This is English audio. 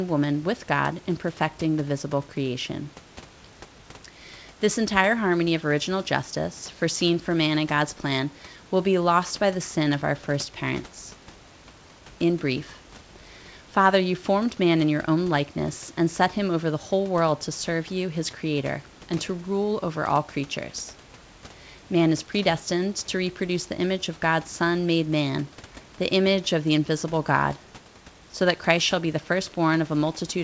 woman with God in perfecting the visible creation. This entire harmony of original justice, foreseen for man in God's plan, will be lost by the sin of our first parents. In brief, Father, you formed man in your own likeness and set him over the whole world to serve you, his creator, and to rule over all creatures. Man is predestined to reproduce the image of God's Son made man, the image of the invisible God, so that Christ shall be the firstborn of a multitude